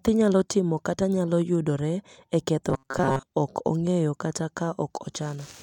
nyalo timo kata nyalo yudore e ketho ka ok ong'eyo kata ka ok ochano.